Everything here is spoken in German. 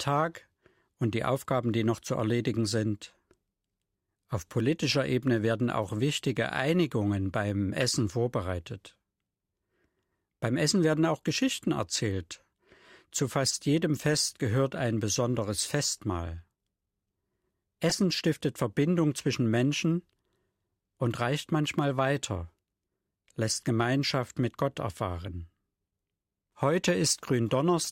Tag und die Aufgaben, die noch zu erledigen sind. Auf politischer Ebene werden auch wichtige Einigungen beim Essen vorbereitet. Beim Essen werden auch Geschichten erzählt. Zu fast jedem Fest gehört ein besonderes Festmahl. Essen stiftet Verbindung zwischen Menschen, und reicht manchmal weiter, lässt Gemeinschaft mit Gott erfahren. Heute ist Gründonnerstag